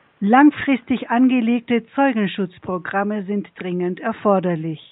Langfristig angelegte Zeugenschutzprogramme sind dringend erforderlich.